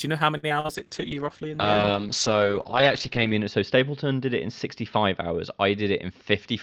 Do you know how many hours it took you roughly in the um, end? So I actually came in. So Stapleton did it in 65 hours. I did it in 55.